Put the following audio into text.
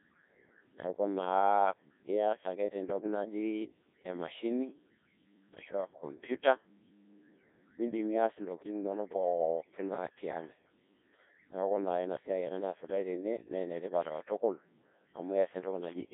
Neeku naa iaas ake tentoki naji emashini ashu computer iindim niaas isiaitin inonok pookin naa tiang', neeku ina siai eesitai tene.